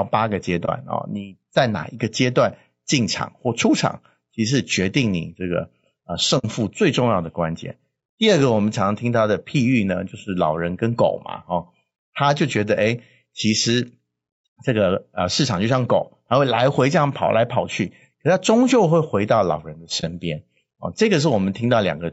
八个阶段哦。你在哪一个阶段进场或出场，其实是决定你这个啊胜负最重要的关键。第二个，我们常听到的譬喻呢，就是老人跟狗嘛哦，他就觉得哎，其实这个呃市场就像狗，它会来回这样跑来跑去，可它终究会回到老人的身边哦。这个是我们听到两个